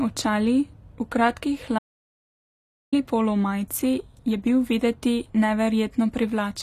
očali, v kratkih beli polo majici je bil videti neverjetno privlačen.